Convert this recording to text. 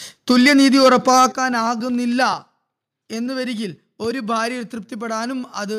തുല്യനീതി ഉറപ്പാക്കാനാകുന്നില്ല എന്ന് വരികിൽ ഒരു ഭാര്യ തൃപ്തിപ്പെടാനും അത്